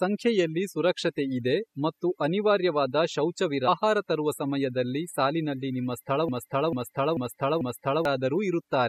ಸಂಖ್ಯೆಯಲ್ಲಿ ಸುರಕ್ಷತೆ ಇದೆ ಮತ್ತು ಅನಿವಾರ್ಯವಾದ ಶೌಚ ವಿರಾಮ ಆಹಾರ ತರುವ ಸಮಯದಲ್ಲಿ ಸಾಲಿನಲ್ಲಿ ನಿಮ್ಮ ಸ್ಥಳವನ್ನು ಯಾರಾದರೂ ಇರುತ್ತಾರೆ.